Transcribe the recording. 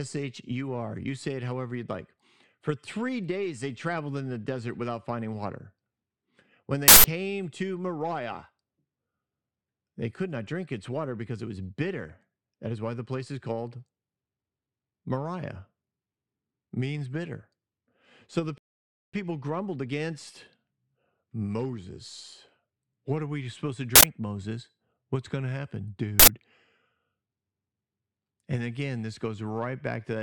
H U R. You say it however you'd like. For three days, they traveled in the desert without finding water. When they came to Moriah, they could not drink its water because it was bitter. That is why the place is called Moriah, means bitter. So the people grumbled against Moses. What are we supposed to drink, Moses? What's going to happen, dude? And again, this goes right back to